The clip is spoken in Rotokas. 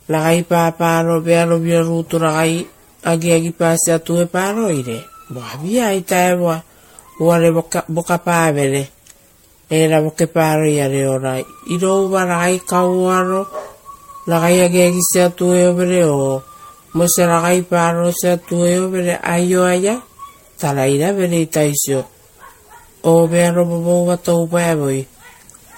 Ragai paparovere ari vearovira rutu ragai agiagipasiatueparo oire, voavi aita evoa uvare vokapa vere, era vokeparoiare ora irouvavi, ragai kauaro ragai agiagisia tueovere o vosia ragai paro sia tueovere aioaia, tarairavereita oisio, o vearo vovouva toupaevoi,